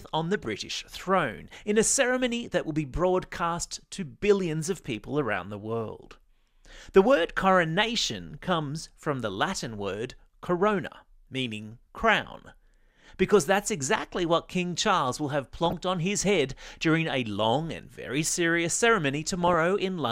on the British throne in a ceremony that will be broadcast to billions of people around the world. The word coronation comes from the Latin word corona, meaning crown, because that's exactly what King Charles will have plonked on his head during a long and very serious ceremony tomorrow in